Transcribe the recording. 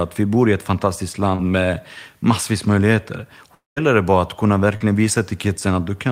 att vi bor i ett fantastiskt land med massvis möjligheter. Och gäller det bara att kunna verkligen visa till kidsen att du kan